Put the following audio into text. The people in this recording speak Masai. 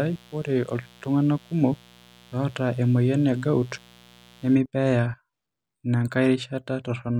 ore iltungana kumok loota emoyian egout nemebaya inangae rishata torono.